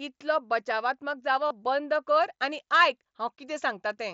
इतलो बचावात्मक जावप बंद कर आनी आयक हांव कितें सांगतां तें.